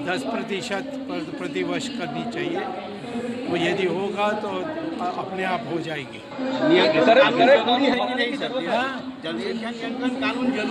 10 प्रतिशत प्रतिवर्ष करनी चाहिए वो यदि होगा तो अपने आप हो जाएगी कानून जरूरी